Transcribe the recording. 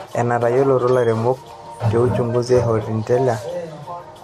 Enatayiolito lairemok te uchunguzi e HORTINLEA